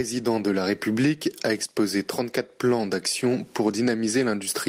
Président de la République a exposé trente-quatre plans d’actions pour dynamiser l’industrie.